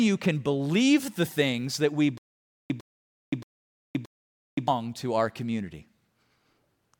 you can believe the things that we belong to our community.